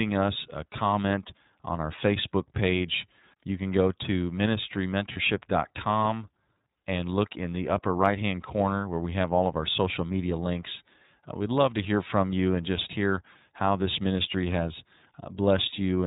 us a comment? on our Facebook page. You can go to ministrymentorship.com and look in the upper right hand corner where we have all of our social media links. Uh, we'd love to hear from you and just hear how this ministry has uh, blessed you